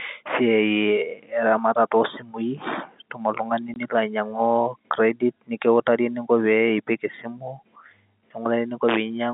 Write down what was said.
esiai eramata too simui, itum oltung'ani nilo ainyang'u credit nekiutari eninko pee epik esimu, nekiutakini eninko pee